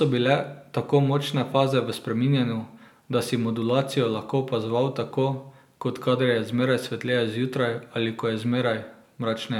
bile tako močne faze v spreminjanju, da si modulacijo lahko opazoval tako, kot kadar je zmeraj svetleje zjutraj ali ko je zmeraj mračneje